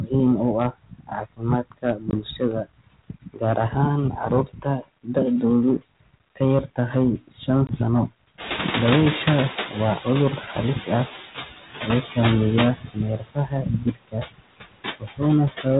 muhiim u ah cafimaadka bulshaada gar ahan carurta lajogo ee kayartahay shan sano waa cudhur halis ah sameya nefaha jirka wuxuna sawabi